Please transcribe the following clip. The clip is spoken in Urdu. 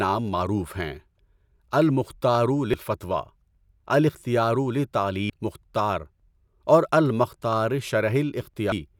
نام معروف ہیں۔ اَلمُختارُ لِلفَتوىٰ، اَلاِختيارُ لِتَعليلِ الْمُختار اور اَلمختار شرح الاِختِیار بھی